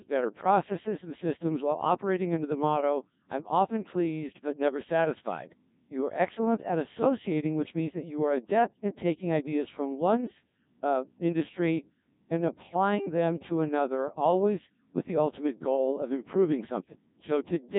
better processes and systems while operating under the motto, I'm often pleased but never satisfied. You are excellent at associating, which means that you are adept at taking ideas from one's uh, industry and applying them to another, always with the ultimate goal of improving something. So today